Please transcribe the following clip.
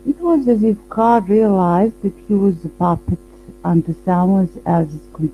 It was as if Carl realised that he was a puppet under someone else's